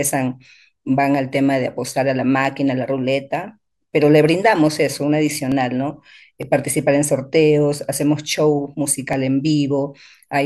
ingresan van al tema de apostar a la máquina, a la ruleta, pero le brindamos eso, un adicional, ¿no? Eh, participar en sorteos, hacemos show musical en vivo, hay